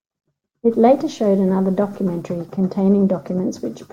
It later showed another documentary containing documents which